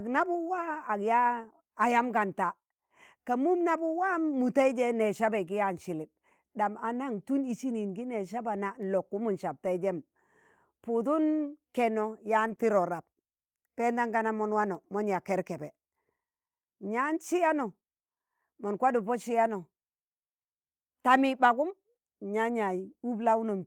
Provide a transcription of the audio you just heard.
nabuk waa ag ya ayam ganta ka mum nabuk waam muteije nẹẹz sabai gi yaan silip ɗạm anan tun isin n gi nẹẹz saba na n'lok kumun sab tijem pụudun keno yaan tiro rab, pendan ga na mon wano, mon yaa kerkebe, n'yaan siyano mon kwaɗuk pọ siyano tạmi ɓạgum n'yaan yaaz ub launon